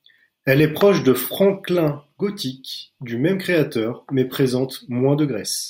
Elle est proche de Franklin Gothic, du même créateur, mais présente moins de graisse.